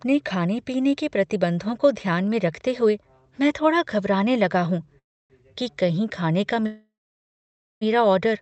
अपने खाने पीने के प्रतिबंधों को ध्यान में रखते हुए, मैं थोड़ा घबराने लगा हूँ कि कहीं खाने का मेरा ऑर्डर